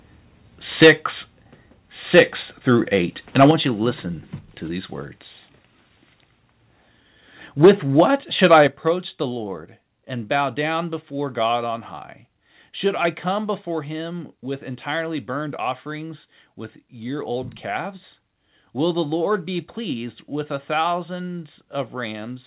six six through eight, and I want you to listen to these words. With what should I approach the Lord and bow down before God on high? Should I come before him with entirely burned offerings, with year old calves? Will the Lord be pleased with a thousand of rams